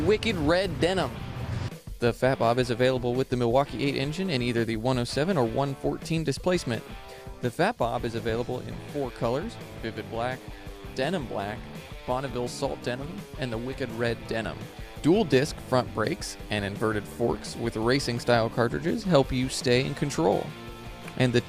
Wicked Red Denim. The Fat Bob is available with the Milwaukee 8 engine and either the 107 or 114 displacement. The Fat Bob is available in four colors vivid black, denim black, Bonneville salt denim, and the Wicked Red denim. Dual disc front brakes and inverted forks with racing style cartridges help you stay in control and the